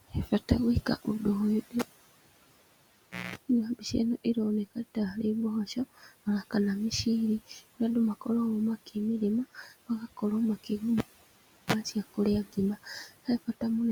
He bata gwĩka ũndũ ũyũ ndĩrona thĩiniĩ wa mbica ĩno ĩroneka tarĩ mboco, ona kana miciiri, kũrĩa andũ makoragwo makĩmĩrĩma, magakorwo makĩgunĩka cia kũrĩa ngima. He bata mũnene